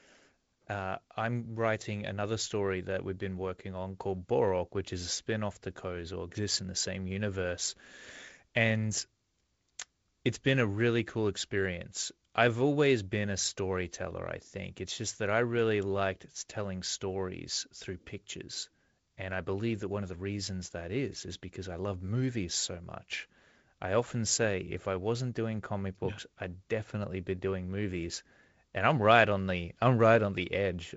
Uh, I'm writing another story that we've been working on called Borok, which is a spin off to Kozor, exists in the same universe. And it's been a really cool experience. I've always been a storyteller, I think. It's just that I really liked telling stories through pictures. And I believe that one of the reasons that is, is because I love movies so much. I often say if I wasn't doing comic books, yeah. I'd definitely be doing movies. And I'm right on the I'm right on the edge